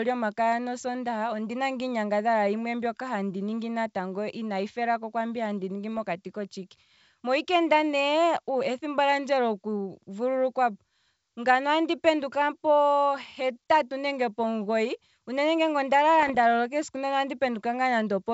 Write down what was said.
olyomakaya nosoondaha, ondina ngaa inyangadhalwa yimwe mbyoka handi ningi natango inayi felako kiinyangadhalwa mbyoka handi ningi mokati kotshiike, moweekenda nee. ethimbo lyandje lyoku vululukwapo, ngano andi penduka pohetatu nenge pomugoyi, uunene nge onda lala nda loloka esiku ndoka andi penduka ngaa nande